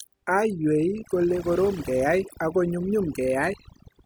aywei kole korom keyai ako nyumnyum keyai